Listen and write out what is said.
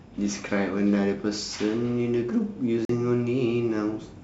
describe other person in the group using only nouns